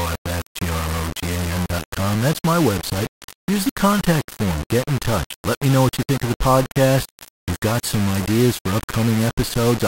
F F G R O G A N.com. That's my website. Use the contact form. Get in touch. Let me know what you think of the podcast. If you've got some ideas for upcoming episodes,